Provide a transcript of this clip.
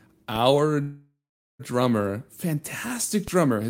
our drummer, fantastic drummer, his